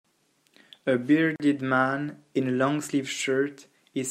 A bearded man in a longsleeve shirt is